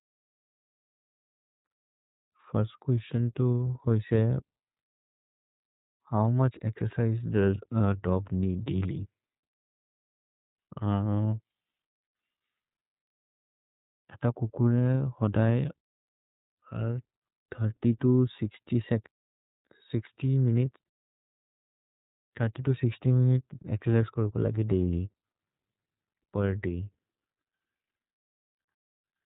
First question तु होइसे, how much exercise does a dog need daily?. अत कुकुरे होदये तो मिनुते एक्सेर्चिसे कर्को लगे दैल्य् पेर् दय्।